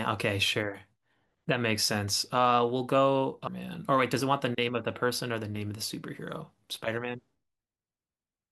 okay, sure. That makes sense. Uh, we'll go. Uh, Spider-Man. Or wait, does it want the name of the person or the name of the superhero? Spider-Man?